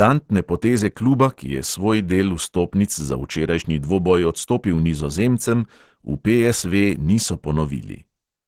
Elegantne poteze kluba, ki je svoj del vstopnic za včerajšnji dvoboj odstopil nizozemcem, v PSV niso ponovili.